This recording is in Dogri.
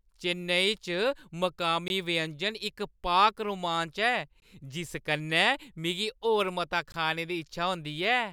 चेन्नई च मकामी व्यंजन इक पाक रोमांच ऐ जिस कन्नै मिगी होर मता खाने दी इच्छा होंदी ऐ।